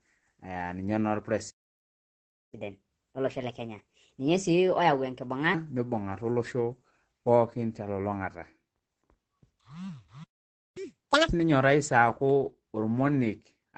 na ninye orpresident ninye si oyau enkibunga mibungata olosho telulungata kengasa ninye orais aaku orngoniet